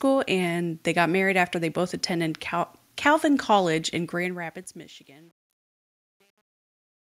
school and they got married after they both attended Cal- Calvin College in Grand Rapids, Michigan. David started his